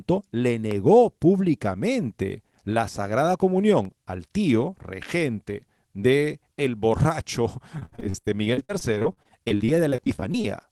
le negó públicamente la Sagrada Comunión al tío regente de el borracho este, Miguel III el día de la Epifanía,